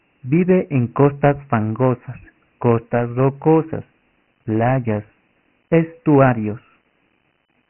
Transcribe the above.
Vive en costas fangosas, costas rocosas, playas, estuarios.